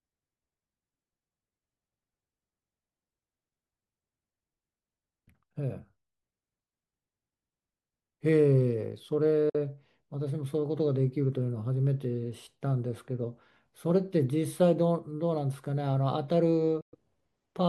ええええへえ、それ、私もそういうことができるというのを初めて知ったんですけど、それって実際どう、どうなんですかね、あの当たるパ